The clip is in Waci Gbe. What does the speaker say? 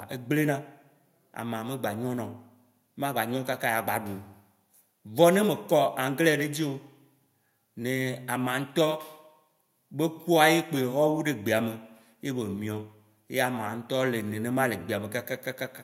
egblena, ama me gba nyɔna o, ma gbanyo kaka ya gba ɖu o. Vɔ ne me kɔ angrai ɖe edzi o, ne ama ŋtɔ be kua ye gbe vo wu ɖe gbeame ye vo miɔ, ye ama ŋtɔ le nenema le gbea me kakakakakaka